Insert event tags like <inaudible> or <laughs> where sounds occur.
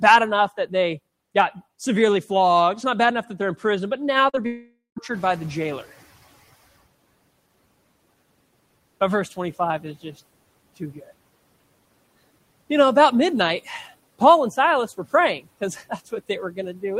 bad enough that they got severely flogged. It's not bad enough that they're in prison, but now they're being tortured by the jailer. But verse 25 is just too good. You know, about midnight, Paul and Silas were praying because <laughs> that's what they were going to do